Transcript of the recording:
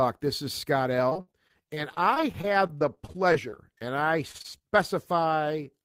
Talk. This is Scott L. And I had the pleasure, and I specify